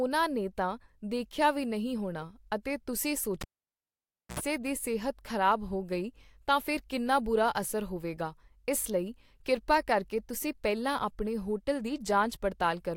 ਉਹਨਾਂ ਨੇ ਤਾਂ ਦੇਖਿਆ ਵੀ ਨਹੀਂ ਹੋਣਾ ਅਤੇ ਤੁਸੀਂ ਸੋਚੋ ਕਿਸੇ ਦੀ ਸਿਹਤ ਖ਼ਰਾਬ ਹੋ ਗਈ, ਤਾਂ ਫਿਰ ਕਿੰਨਾ ਬੁਰਾ ਅਸਰ ਹੋਵੇਗਾ, ਇਸ ਲਈ ਕਿਰਪਾ ਕਰਕੇ ਤੁਸੀਂ ਪਹਿਲਾਂ ਆਪਣੇ ਹੋਟਲ ਦੀ ਜਾਂਚ ਪੜ੍ਤਾਲ